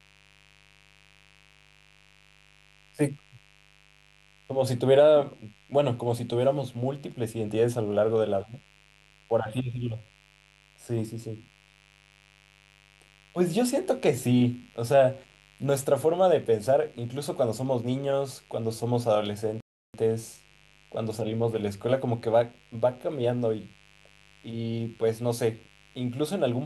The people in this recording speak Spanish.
Sí, como si tuviera, bueno, como si tuviéramos múltiples identidades a lo largo de la vida, por así decirlo. Sí, sí, sí. Pues yo siento que sí. O sea, nuestra forma de pensar, incluso cuando somos niños, cuando somos adolescentes, cuando salimos de la escuela, como que va, va cambiando Y pues no sé, incluso en algún